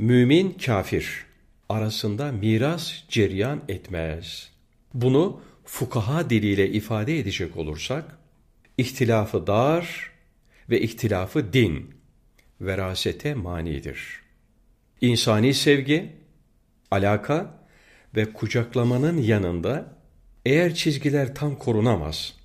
mümin kafir arasında miras ceryan etmez. Bunu fukaha diliyle ifade edecek olursak, ihtilafı dar ve ihtilafı din, verasete manidir. İnsani sevgi, alaka ve kucaklamanın yanında eğer çizgiler tam korunamaz,